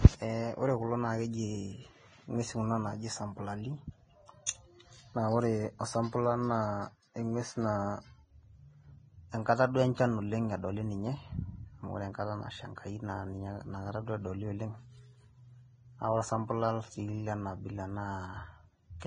Ee ore kulo naakeji inkuesi kuna naaji sambulali, naa ore osambulal naa enkues naa enkata duo enjan edolita ninye. Amu ore enkata nasha Enkai naa nakata duo edoli oleng',naa ore osambulal lena abila naa